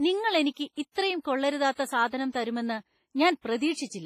നിങ്ങൾ എനിക്ക് ഇത്രയും കൊള്ളരുതാത്ത സാധനം തരുമെന്ന് ഞാൻ പ്രതീക്ഷിച്ചില്ല.